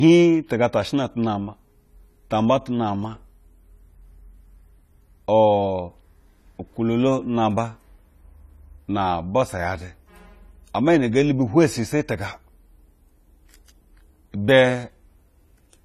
ihiig tɛga to ashɛna tɛ namba, ta ama tu namba u u ukwulolo unamba na bubassa yajɛ ama iyi nɛ ngee lubi hwɛ shɛ seyi tɛga ibɛ